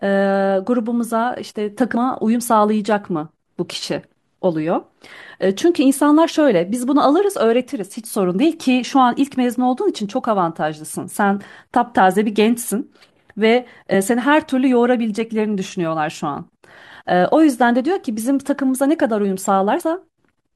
e, grubumuza işte takıma uyum sağlayacak mı bu kişi oluyor. E, çünkü insanlar şöyle biz bunu alırız öğretiriz hiç sorun değil ki şu an ilk mezun olduğun için çok avantajlısın. Sen taptaze bir gençsin. Ve e, seni her türlü yoğurabileceklerini düşünüyorlar şu an. E, o yüzden de diyor ki bizim takımımıza ne kadar uyum sağlarsa